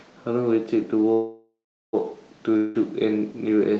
How Long Will IT Take to Walk to Duke N U